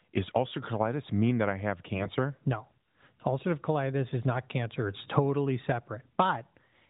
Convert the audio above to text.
is ulcerative colitis mean that I have cancer? No, ulcerative colitis is not cancer; it's totally separate. But